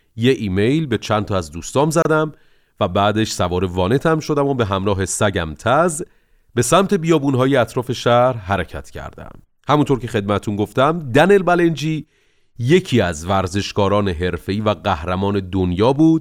یه ایمیل به چند تا از دوستام زدم و بعدش سوار وانتم شدم و به همراه سگم تز به سمت بیابونهای اطراف شهر حرکت کردم همونطور که خدمتون گفتم دنل بلنجی یکی از ورزشکاران حرفه‌ای و قهرمان دنیا بود